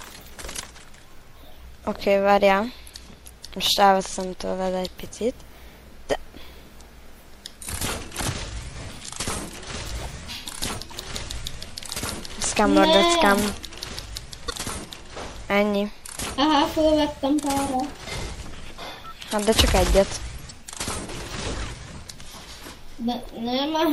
Oké, okay, várjál. Most elveszem tőled egy picit. De... Szkám, yeah. lordecskám. Ennyi. Aha, fölvettem párra. Hát de csak egyet. De nem, aha.